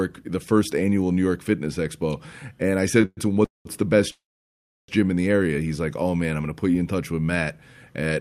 York, the first annual New York Fitness Expo. And I said to him, "What's the best gym in the area?" He's like, "Oh man, I'm going to put you in touch with Matt." At